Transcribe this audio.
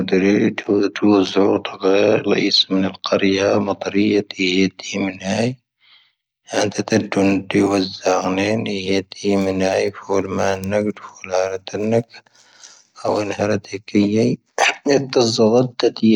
ⴷⴰⵢ, ⵏⵢⴻ ⵡⴰ ⵢⴻⵍⴷⴻ ⴷⴻⵏ